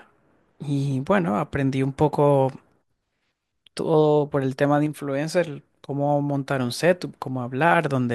y bueno, aprendí un poco todo por el tema de influencers, cómo montar un setup, cómo hablar, dónde